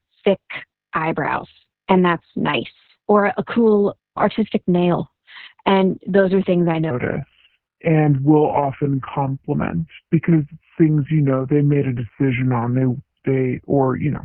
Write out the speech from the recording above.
thick eyebrows and that's nice or a cool artistic nail. And those are things I notice and will often compliment because things, you know, they made a decision on they, they, or, you know,